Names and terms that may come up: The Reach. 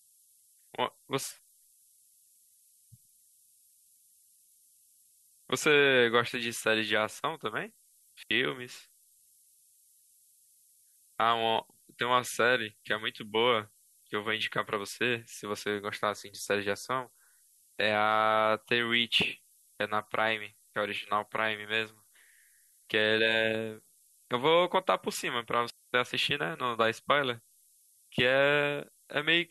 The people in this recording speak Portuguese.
Ó, Você, você gosta de séries de ação também? Filmes? Ah, uma- tem uma série que é muito boa, que eu vou indicar pra você, se você gostar assim de séries de ação, é a The Reach, que é na Prime, que é original Prime mesmo, que ela é Eu vou contar por cima pra você poder assistir, né? Não dar spoiler. Que é, é meio